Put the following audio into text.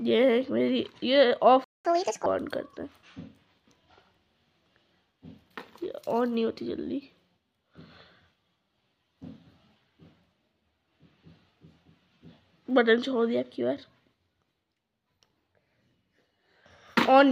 ये है मेरी ये ऑफ हो गई तो इसको ऑन करते हैं ये ऑन नहीं होती जल्दी बटन छोड़ दिया क्यू आर हो